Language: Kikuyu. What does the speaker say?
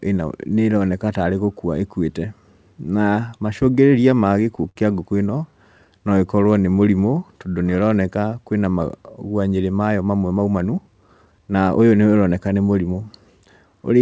ĩno nĩ ĩroneka tarĩ gũkua ĩkuĩte. Na macũngĩrĩria ma gĩkuo kĩa ngũkũ ĩno, no ĩkorwo nĩ mũrimũ, tondũ nĩ ũroneka kwĩna maguanyĩrĩ mayo mamwe maumanu, na ũyũ nĩ ũroneka nĩ mũrimũ.